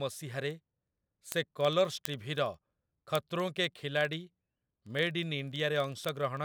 ମସିହାରେ ସେ କଲର୍ସ ଟିଭିର ଖତରୋଁ କେ ଖିଲାଡ଼ି ମେଡ୍ ଇନ୍ ଇଣ୍ଡିଆରେ ଅଂଶଗ୍ରହଣ